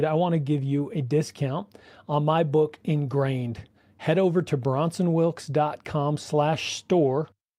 I want to give you a discount on my book, Ingrained. Head over to bronsonwilks.com slash store